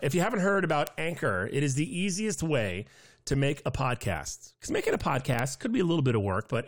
if you haven't heard about Anchor, it is the easiest way to make a podcast. Because making a podcast could be a little bit of work, but